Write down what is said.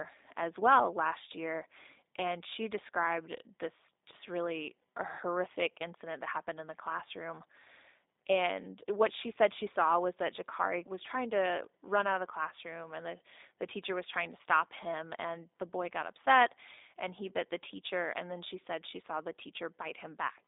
as well last year. And she described this just really horrific incident that happened in the classroom and what she said she saw was that Jakari was trying to run out of the classroom and the, the teacher was trying to stop him. And the boy got upset and he bit the teacher. And then she said she saw the teacher bite him back.